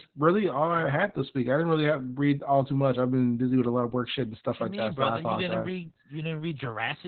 really all I had this week. I didn't really have read all too much. I've been busy with a lot of work shit and stuff like mean, that. Brother, so you didn't read you didn't read Jurassic